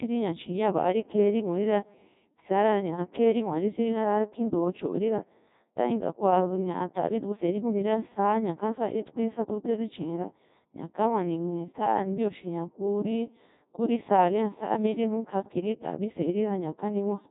ri tyi ya´vari kee ri kuuri ra sa´ra keri kuari siirika ra kinto tyori ra ta inka kuaa ña ta´viku séeri ra saa ñaka sái´tukuri satutu ri tyee´ra ñaka hua ni sa´a ntioxi ñakuu risáa lia sa´miri nu kakuri nùù ta´vi séeri ra ñaka ni hua.